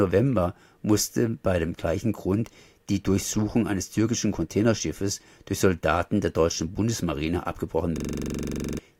November musste bei dem gleichen Grund die Durchsuchung eines türkischen Containerschiffes durch Soldaten der deutschen Bundesmarine abgebrochen